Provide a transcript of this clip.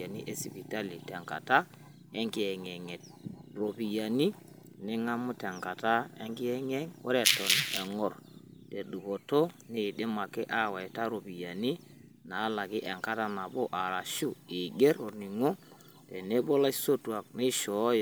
esipitali tenkata enkiyengiyeng; ropiyiani ningamu tenkata enginyengiyeng (Ore eton engor ne dupoto neidim ake aawaita iropiyiani naalaki enkata nabo arashu iger orning'o tenebo laisotuak looishoyo